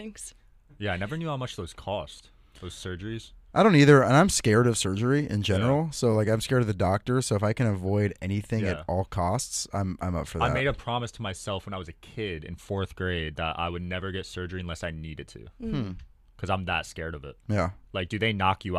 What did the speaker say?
things. Yeah, I never knew how much those cost. Those surgeries. I don't either, and I'm scared of surgery in general. Yeah. So like, I'm scared of the doctor. So if I can avoid anything yeah. at all costs, I'm I'm up for that. I made a promise to myself when I was a kid in fourth grade that I would never get surgery unless I needed to, because hmm. hmm. mm. I'm that scared of it. Yeah. Like, do they knock you